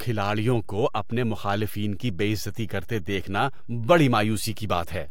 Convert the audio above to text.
کھلاڑیوں کو اپنے مخالفین کی بے عزتی کرتے دیکھنا بڑی مایوسی کی بات ہے۔